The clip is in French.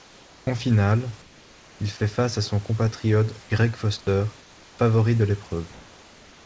En finale, il fait face à son compatriote Greg Foster, favori de l'épreuve.